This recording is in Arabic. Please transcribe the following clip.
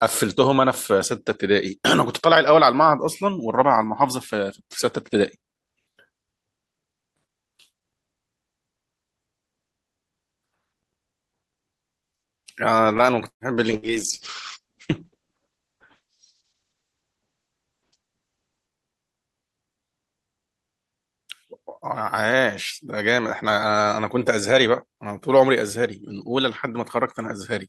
قفلتهم أنا في ستة ابتدائي أنا كنت طالع الأول على المعهد أصلا والرابع على المحافظة في, في ستة ابتدائي آه لا أنا ما كنتش بحب الإنجليزي عاش ده جامد احنا انا أنا كنت ازهري بقى انا طول عمري ازهري من اولى لحد ما اتخرجت انا ازهري